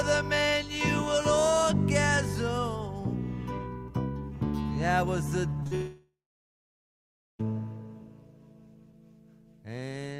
the will orgasm. I was the And